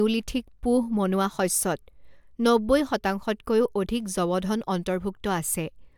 neolithic পোহ মনোৱা শস্যত নব্বৈ শতাংশতকৈও অধিক যৱধন অন্তৰ্ভুক্ত আছে,